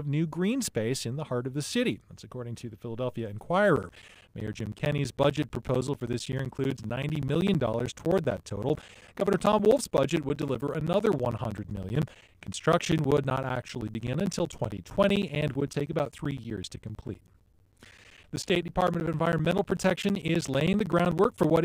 of new green space in the heart of the city. That's according to the Philadelphia Inquirer. Mayor Jim Kenney's budget proposal for this year includes $90 million toward that total. Governor Tom Wolf's budget would deliver another $100 million. Construction would not actually begin until 2020 and would take about three years to complete. The State Department of Environmental Protection is laying the groundwork for what